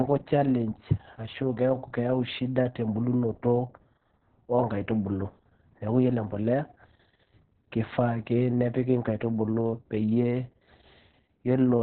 neaku challenge ashu keyau shida tembulunoto oo inkaitubulu. Neaku iyiolo empolea keifaa ake pee piki inkaitubulu peyie iyiolo